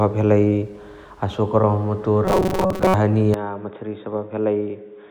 भेलइ । हसे ओकरहुम तोर उअ गणहनिया मछरिय सबह भेलइ ।